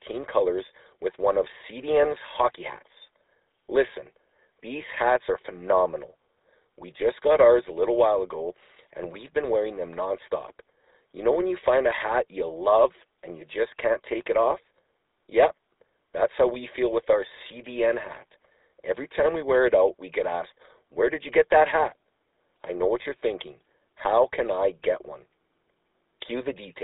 team colors with one of CDN's hockey hats. Listen, these hats are phenomenal. We just got ours a little while ago and we've been wearing them nonstop. You know when you find a hat you love and you just can't take it off? Yep, that's how we feel with our CDN hat. Every time we wear it out, we get asked, Where did you get that hat? I know what you're thinking. How can I get one? Cue the